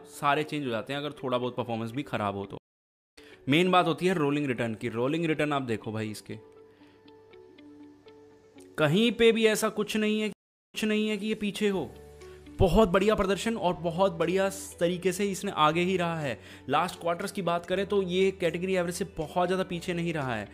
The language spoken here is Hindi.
सारे चेंज हो जाते हैं अगर थोड़ा बहुत परफॉर्मेंस भी खराब हो तो मेन बात होती है रोलिंग रिटर्न की रोलिंग रिटर्न आप देखो भाई इसके कहीं पे भी ऐसा कुछ नहीं है कि ये पीछे हो बहुत बढ़िया प्रदर्शन और बहुत बढ़िया तरीके से इसने आगे ही रहा है लास्ट क्वार्टर्स की बात करें तो ये कैटेगरी एवरेज से बहुत ज़्यादा पीछे नहीं रहा है